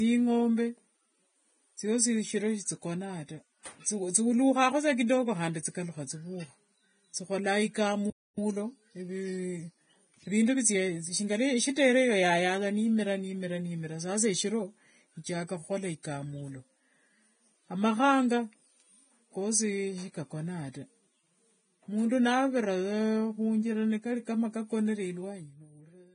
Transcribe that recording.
Thingombe thioshi shiro shithikonanga taa, thiulukhangakho saa kidogo khandi thikalukha thivukha, thikholanga igamulo shitere thianyanga nithimira nithimira, sasa eshiro echaka khukhola igamulo. Amakhanga koshi shikakonanga taa, mundu navere khunjira nikari kama kakonere aluanyi.